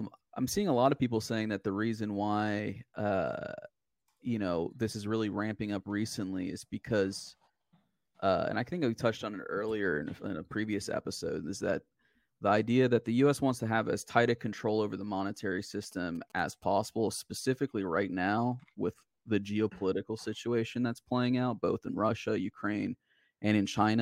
I'm seeing a lot of people saying that the reason why, uh, you know, this is really ramping up recently is because, uh, and I think we touched on it earlier in, in a previous episode, is that the idea that the U.S. wants to have as tight a control over the monetary system as possible, specifically right now with the geopolitical situation that's playing out, both in Russia, Ukraine, and in China.